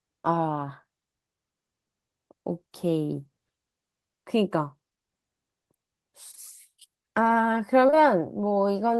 아, 오케이. 그니까. 아, 그러면 뭐